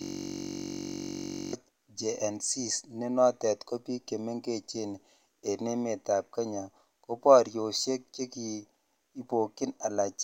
GEN-Z nenotet kobiik chemengechen en emetab kenya koborioshek chekibokyin alaan